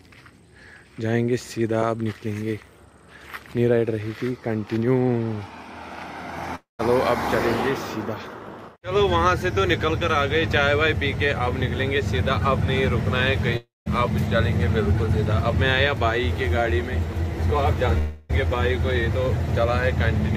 जाएंगे सीधा अब निकलेंगे अपनी राइड रहेगी कंटिन्यू चलो अब चलेंगे सीधा चलो वहाँ से तो निकल कर आ गए चाय वाय पी के अब निकलेंगे सीधा अब नहीं रुकना है कहीं अब चलेंगे बिल्कुल सीधा अब मैं आया भाई की गाड़ी में इसको आप जानते होंगे भाई को ये तो चला है कंटिन्यू